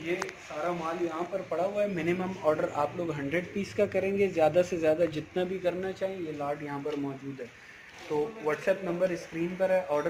ये सारा माल यहाँ पर पड़ा हुआ है मिनिमम ऑर्डर आप लोग 100 पीस का करेंगे ज़्यादा से ज़्यादा जितना भी करना चाहें ये लाट यहाँ पर मौजूद है तो व्हाट्सएप नंबर स्क्रीन पर है ऑर्डर